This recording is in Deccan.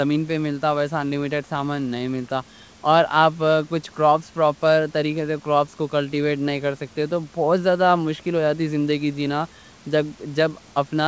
زمین پہ ملتا، بس انلیمیٹیڈ سامان نہیں ملتا۔ اور آپ کروپس پروپر طریقے سے کروپس کو کلٹیویٹ نہیں کر سکتے، تو بہت زیادہ مشکل ہو جاتی زندگی جینا۔